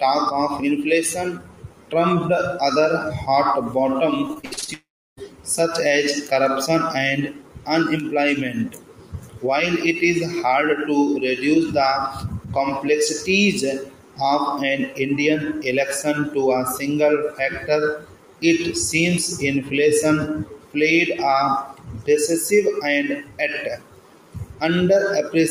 Talk of inflation trumped other hot bottom issues such as corruption and unemployment. While it is hard to reduce the complexities of an Indian election to a single factor, it seems inflation played a decisive and at underappreciated